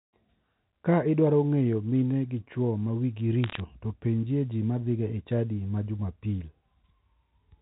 Ka idwaro ng'eyo mine gi chuo ma wigi richo to penjie ji madhiga e chadi ma jumapil.